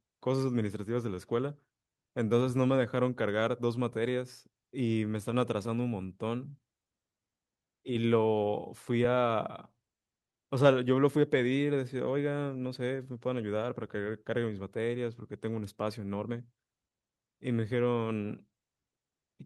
cosas administrativas de la escuela, entonces no me dejaron cargar dos materias y me están atrasando un montón y lo fui a... O sea, yo lo fui a pedir, decir, oiga, no sé, me pueden ayudar para que cargue mis materias porque tengo un espacio enorme. Y me dijeron